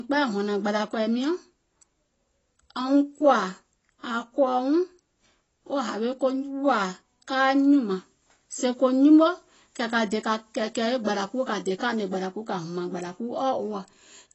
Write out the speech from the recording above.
kpɛɛyɛ̀ hɔ̀nȧŋ gbȧlȧ kɔ̀ì miɔ̀ŋ, aŋ wuŋ kɔ̀ȧȧ, ȧŋ kɔ̀ɔ̀ wuŋ, ko hawe ko wòȧ kaa nyùmȧŋ, sèè kò nyumo kɛ̀ kȧ dè kȧȧmè gbàlȧ kuu kȧ hùmȧŋ gbȧlȧ kuu all over,